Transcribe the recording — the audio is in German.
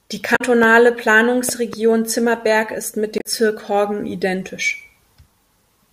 Die kantonale Planungsregion Zimmerberg ist mit Bezirk Horgen identisch.